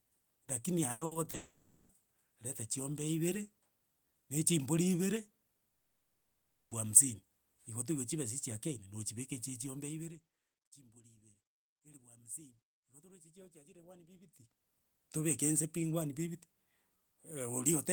rakini aye ogotebiwu reta chiombe ibere, na echimbori ibere, hamsini, igo toigweti chibesa echi chiakeire, nochibeka echi chia chiombe ibere, chimbori ibere, eribu hamsini, igo torochi chiago chiachire wani bibiti, tobeke nse pi, gwani bibiti, eh oria